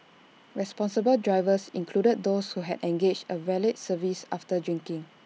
responsible drivers included those who had engaged A valet service after drinking